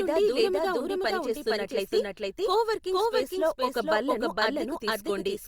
నుండి లేదా దూరముగా ఉండి పని చేస్తున్నట్లయితే కోవర్కింగ్ స్పేస్లో ఒక బల్లను అద్దెకు